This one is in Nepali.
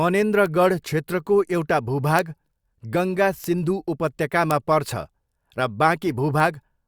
मनेन्द्रगढ क्षेत्रको एउटा भूभाग गङ्गा सिन्धु उपत्यकामा पर्छ र बाँकी भूभाग